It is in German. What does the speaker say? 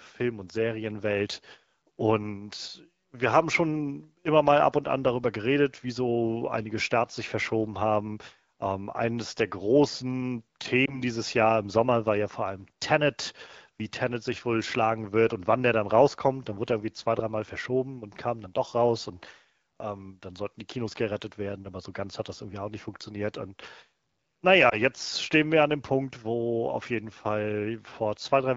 Film- und Serienwelt. Und wir haben schon immer mal ab und an darüber geredet, wieso einige Starts sich verschoben haben. Ähm, eines der großen Themen dieses Jahr im Sommer war ja vor allem Tenet, wie Tenet sich wohl schlagen wird und wann der dann rauskommt. Dann wurde er irgendwie zwei, dreimal verschoben und kam dann doch raus und ähm, dann sollten die Kinos gerettet werden, aber so ganz hat das irgendwie auch nicht funktioniert. Und naja, jetzt stehen wir an dem Punkt, wo auf jeden Fall vor zwei, drei